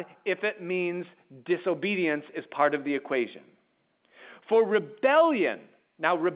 if it means disobedience is part of the equation. For rebellion, now